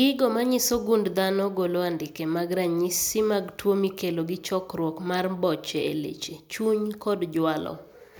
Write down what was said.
Gigo manyiso gund dhano golo andike mag ranyisi mag tuo mikelo gi chokruok mar boche e leche, chuny kod jwalo